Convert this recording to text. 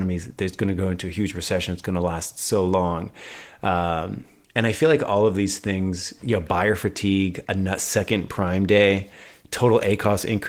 is going to go into a huge recession. It's going to last so long." Um, and I feel like all of these things, you know, buyer fatigue, a nut second Prime Day, total ACOS